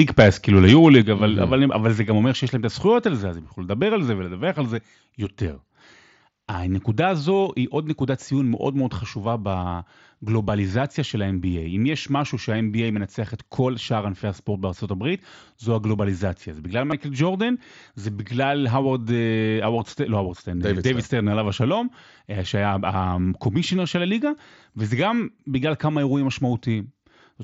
פאס, כאילו ליורו אוקיי. ליג, אבל זה גם אומר שיש להם את הזכויות על זה, אז הם יוכלו לדבר על זה ולדווח על זה יותר. הנקודה הזו היא עוד נקודת ציון מאוד מאוד חשובה בגלובליזציה של ה-MBA. אם יש משהו שה-MBA מנצח את כל שאר ענפי הספורט בארצות הברית, זו הגלובליזציה. זה בגלל מייקל ג'ורדן, זה בגלל האוורד, האוורד סטיין, לא האוורד סטיין, דייוויד סטיין, עליו השלום, שהיה הקומישיונר של הליגה, וזה גם בגלל כמה אירועים משמעותיים.